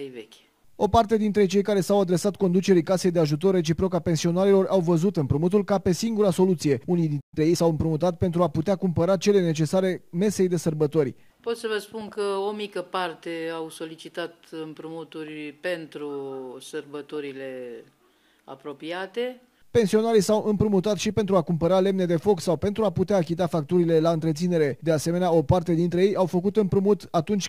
vechi. O parte dintre cei care s-au adresat conducerii casei de ajutor reciproc a pensionarilor au văzut împrumutul ca pe singura soluție. Unii dintre ei s-au împrumutat pentru a putea cumpăra cele necesare mesei de sărbători. Pot să vă spun că o mică parte au solicitat împrumuturi pentru sărbătorile apropiate, Pensionarii s-au împrumutat și pentru a cumpăra lemne de foc sau pentru a putea achita facturile la întreținere. De asemenea, o parte dintre ei au făcut împrumut atunci